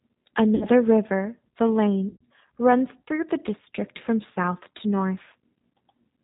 Another river, the Leine, runs through the district from south to north.